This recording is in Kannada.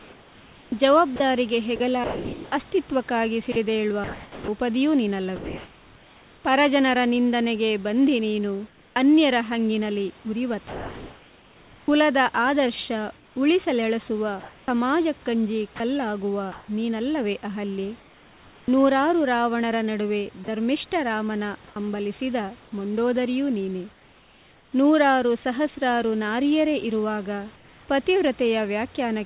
ಜವಾಬ್ದಾರಿಗೆ ಹೆಗಲಾಗಿ ಅಸ್ತಿತ್ವಕ್ಕಾಗಿ ಸಿಡಿದೇಳುವ ದ್ರೌಪದಿಯೂ ನೀನಲ್ಲವೇ ಪರಜನರ ನಿಂದನೆಗೆ ಬಂದಿ ನೀನು ಅನ್ಯರ ಹಂಗಿನಲ್ಲಿ ಉರಿವತಾರೆ ಕುಲದ ಆದರ್ಶ ಉಳಿಸಲೆಳಸುವ ಸಮಾಜಕ್ಕಂಜಿ ಕಲ್ಲಾಗುವ ನೀನಲ್ಲವೇ ಅಹಲ್ಯೆ ನೂರಾರು ರಾವಣರ ನಡುವೆ ಧರ್ಮಿಷ್ಠರಾಮನ ಹಂಬಲಿಸಿದ ಮೊಂಡೋದರಿಯು ನೀನೆ ನೂರಾರು ಸಹಸ್ರಾರು ನಾರಿಯರೇ ಇರುವಾಗ ಪತಿವ್ರತೆಯ ವ್ಯಾಖ್ಯಾನಕ್ಕೆ